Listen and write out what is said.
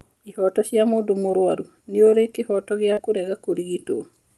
Ihoto cia mũndũ mũruaru:Nĩ ũrĩ kĩhoto gya kũrega kũrigito?